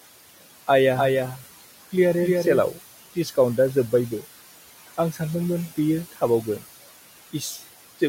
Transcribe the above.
आया! क्लियारेन्स सेलाव डिसकाउन्टआ जोबबायबो। आं सान्दोंमोन बेयो थाबावगोन, इस!